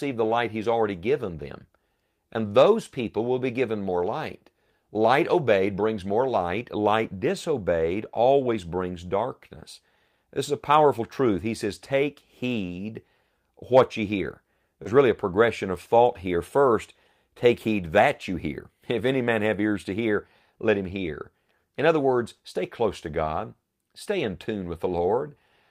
the light He's already given them, and those people will be given more light. Light obeyed brings more light. Light disobeyed always brings darkness. This is a powerful truth. He says, Take heed what you hear. There's really a progression of thought here. First, take heed that you hear. If any man have ears to hear, let him hear. In other words, stay close to God, stay in tune with the Lord,